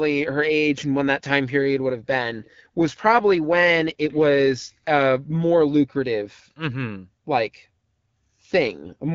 her age and when that time period would have been, was probably when it was a more lucrative mm-hmm. like thing, a